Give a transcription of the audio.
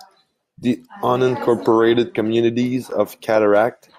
The unincorporated communities of Cataract